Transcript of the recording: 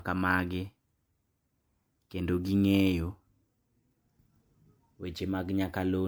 maka magi kendo gi ng'eyo weche mag nyaka londo